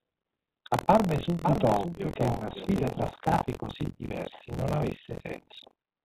Apparve subito ovvio che una sfida tra scafi così diversi non avesse senso.